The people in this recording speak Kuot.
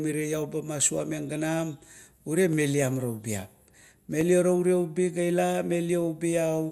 mire aubap, masuameng ganam ure meliam ara mire ubiap. Melio ubi a